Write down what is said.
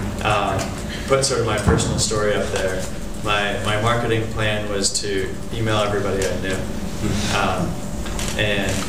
Um, put sort of my personal story up there. My, my marketing plan was to email everybody I knew. Hmm. Um, and,